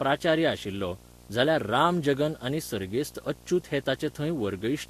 प्राचार्य आशिल्लो, जाल्यार राम जगन आनी सरगेस्त अच्युत हे ताचे थंय वर्गइश्ट